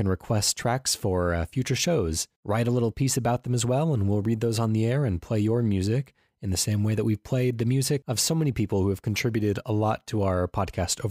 request tracks for uh, future shows. Write a little piece about them as well, and we'll read those on the air and play your music in the same way that we've played the music of so many people who have contributed a lot to our podcast over